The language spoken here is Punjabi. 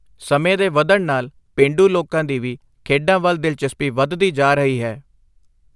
ਸਮੇਂ ਦੇ ਵੱਧਣ ਨਾਲ ਪੇਂਡੂ ਲੋਕਾਂ ਦੀ ਵੀ ਖੇਡਾਂ ਵੱਲ ਦਿਲਚਸਪੀ ਵੱਧਦੀ ਜਾ ਰਹੀ ਹੈ।